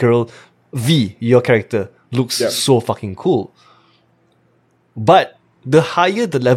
girl, V, your character, looks yep. so fucking cool. But the higher the level